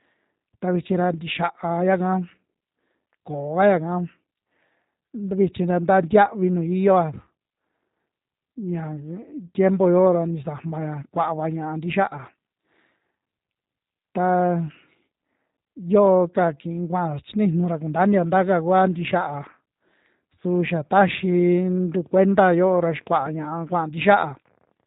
ta vichi ra ntixiaya'ka koo kaya'ka nti vichi ra nta ntiavi nuu iyioa, ña'a tiempo yoo ra nisamaya kuava ña'a ntixiaa, ta yooka kii kuaa chininu ra kunta inio ntaka kua ntixiaa, su xa taxintu kuenta yoo ra xia kuaa ña'a kua ntixiaa